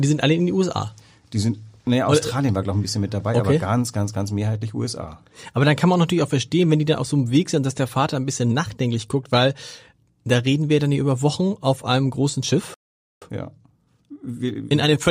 die sind alle in die USA. Die sind naja, Australien war, glaube ich, ein bisschen mit dabei, okay. aber ganz, ganz, ganz mehrheitlich USA. Aber dann kann man natürlich auch verstehen, wenn die dann auf so einem Weg sind, dass der Vater ein bisschen nachdenklich guckt, weil da reden wir dann hier über Wochen auf einem großen Schiff. Ja. Wir, in eine völlig